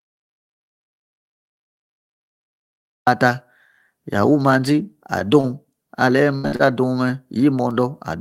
adawata ya wuu iman zia dung. Aleyi a wuu manzi a dung me yi wuu mondo a'